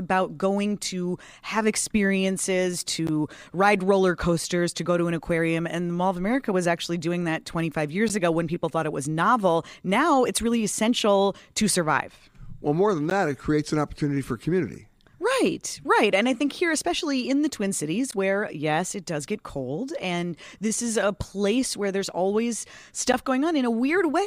about going to have experiences, to ride roller coasters, to go to an aquarium. And the Mall of America was actually doing that 25 years ago when people thought it was novel. Now it's really essential to survive. Well, more than that, it creates an opportunity for community. Right, right. And I think here, especially in the Twin Cities, where, yes, it does get cold, and this is a place where there's always stuff going on. In a weird way,